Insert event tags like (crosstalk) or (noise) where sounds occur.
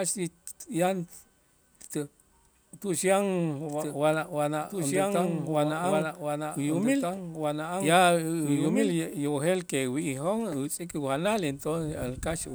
kax (unintelligible) yan (unintelligible) tu'ux yan wa la wana donde estan wana'an uyumil ya uyumil (unintelligible) uyojel que wi'ijoo' utz'ik ujanal entonces a' kax